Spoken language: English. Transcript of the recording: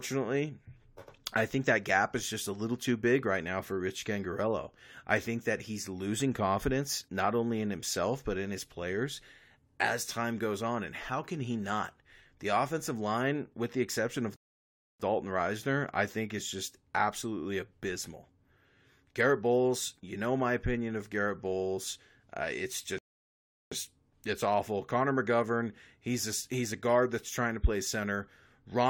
unfortunately, I think that gap is just a little too big right now for Rich Scangarello. I think that he's losing confidence not only in himself but in his players as time goes on. And how can he not? The offensive line, with the exception of Dalton Risner, I think is just absolutely abysmal. Garett Bolles, you know my opinion of Garett Bolles. Uh, it's just it's awful. Connor McGovern, he's a, he's a guard that's trying to play center. Ron